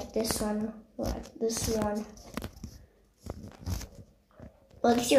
this one, or like this one. Like